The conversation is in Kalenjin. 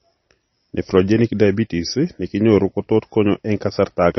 Nephrogenic diabetes nekinyoruu kotot konyo eng' kasartagetul